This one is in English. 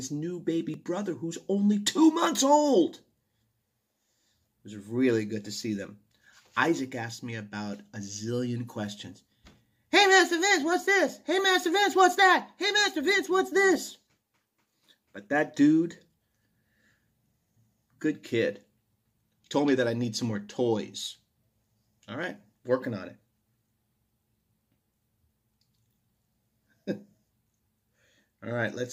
his new baby brother who's only two months old. It was really good to see them. Isaac asked me about a zillion questions. Hey, Master Vince, what's this? Hey, Master Vince, what's that? Hey, Master Vince, what's this? But that dude, good kid, told me that I need some more toys. All right, working on it. All right, let's